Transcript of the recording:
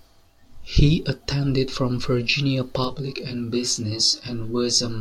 He attended from Virginia public and business, and was a